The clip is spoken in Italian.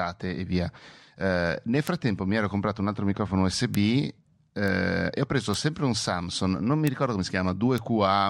puntate e via. Uh, nel frattempo mi ero comprato un altro microfono USB eh, e ho preso sempre un Samsung, non mi ricordo come si chiama, 2QA,